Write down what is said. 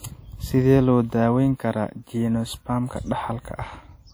Sidee loo daweyn karaa geniospasm-ka dhaxalka ah?